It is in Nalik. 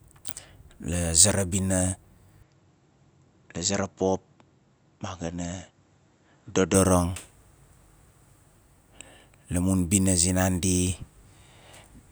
la zara bina la zara pop ma ga na dodorang la mun bina zinandi